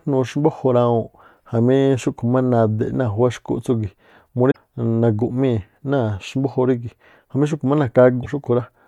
xbújo̱ rawuu̱n jamí xúꞌkhu̱ má nadee̱ ná̱a júwá xkúꞌ tsúgi̱ murí nagu̱ꞌmii̱ jamí xúꞌkhu̱ má nakaguu̱n xúꞌkhu̱ rá.